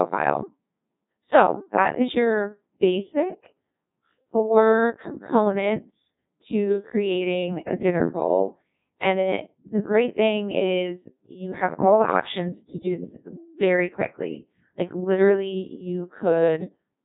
profile. So that is your basic four components to creating a dinner bowl. And it, the great thing is you have all the options to do this very quickly. Like literally you could